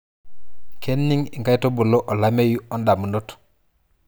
kening inkaitubulu olameyu odamunot